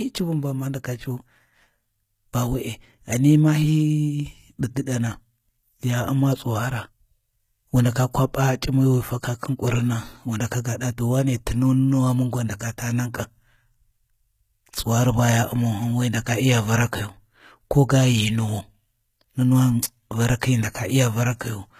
ko hi civun ba mana ndaka civou, ba we’e ghani ma hi di diɗana ya U’ms tsuwara wu ndaka P’a c’imi wi faka khin kuruna wu ndaka ga ɗaa wane tinu mun ghan ghi ndaka taa nan kam. Tsuwari baya U’mau ghou we ghi ndaka Iya Varakayu, ko ga ghi nuwau, nunuwani ghi ndake Iya Varakoyu.